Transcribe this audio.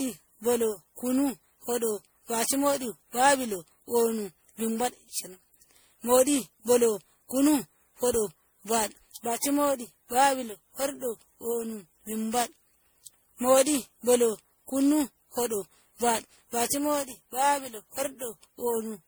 bolo, kunu, hoɗo, baci moɗi, babilo, ɓonu, bimbad, moɗi, bolo, kunu, hoɗo, bad, bashi moɗi, babilo, horɗo, ɓonu, bimbad, moɗi, bolo, kunu, hoɗo, bad, bashi moɗi, babilo, horɗo, ɓonu,